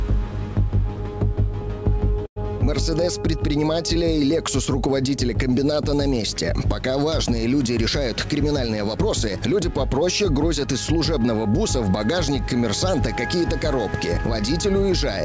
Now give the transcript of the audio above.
Мерседес предпринимателя и Лексус руководителя комбината на месте. Пока важные люди решают криминальные вопросы, люди попроще грузят из служебного буса в багажник коммерсанта какие-то коробки. Водитель уезжает.